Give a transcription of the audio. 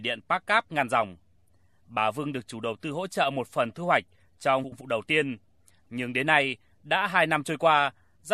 điện Park Cáp ngàn dòng. Bà Vưng được chủ đầu tư hỗ trợ một phần thu hoạch trong vụ đầu tiên, nhưng đến nay đã 2 năm trôi qua, gia